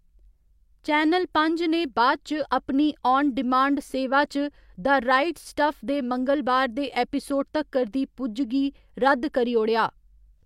Channel पंज्ज ने बाद च अपनी आन डिमांड सेवा चा द राइट स्टफ दे मंगलबार दे एपिसोड तक्कर दी पुज्ज गी रद्द करी ओड़ेआ।